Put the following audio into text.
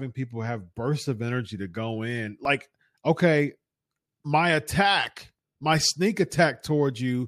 people have bursts of energy to go in? Like, okay, my attack, my sneak attack towards you